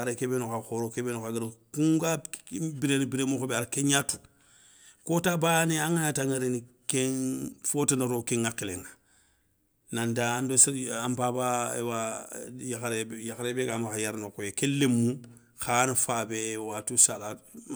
kébé nokho a khoro kébé nokho a gada kounga biréné biré mokho bé, a da kégna tou, kota bané angan taŋa, rini kéŋa fotana rono ké ŋakhilé ŋa nanta ando sér an paba eywa yakharé, yakharé bé ga makha yéré nokhou, ké lémou kha yana fabé éywa tout ça la bon